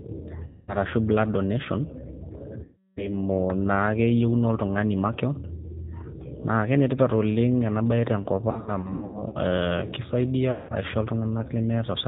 arashu blood donation, eimu naa yienu naa oltung'ani makewon. Naake enetipat enabae te nkop ang' amu, keisaidia aisho iltung'ana lemeeta